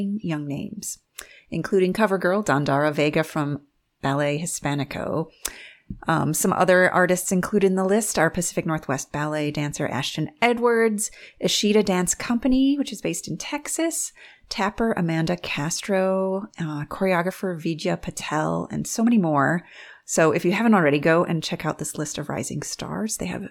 young names, including cover girl Dandara Veiga from Ballet Hispanico um, some other artists included in the list are Pacific Northwest ballet dancer Ashton Edwards, Ishida Dance Company, which is based in Texas, tapper Amanda Castro, uh, choreographer Vidya Patel, and so many more. So if you haven't already, go and check out this list of rising stars. They have